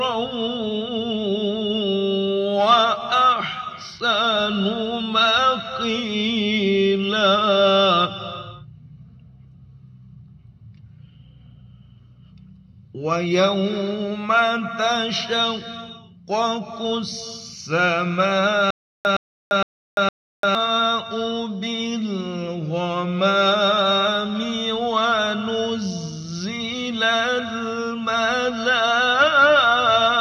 وأحسن مقيلا ويوم تشقق السماء بالغمام ونزل الملائكة